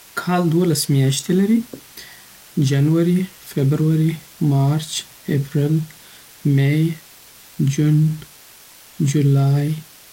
کال دولس میاشتی لری جنوری، فبروری، مارچ، اپریل، می، جون، جولای،